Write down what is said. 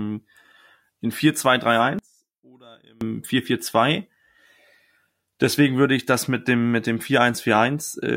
ähm, in 4-2-3-1 oder im 4-4-2. Deswegen würde ich das mit dem, mit dem 4-1-4-1